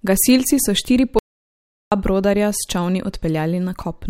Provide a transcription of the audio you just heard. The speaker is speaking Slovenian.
Gasilci so štiri potnike brodarja s čolni odpeljali na kopno.